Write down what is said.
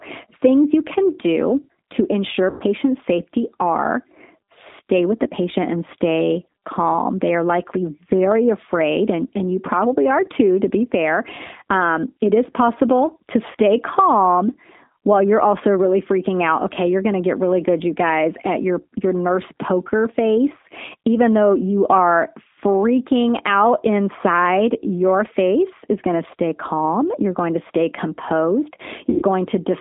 things you can do to ensure patient safety are stay with the patient and stay calm. They are likely very afraid, and, and you probably are too, to be fair. Um, it is possible to stay calm while you're also really freaking out okay you're going to get really good you guys at your your nurse poker face even though you are freaking out inside your face is going to stay calm you're going to stay composed going to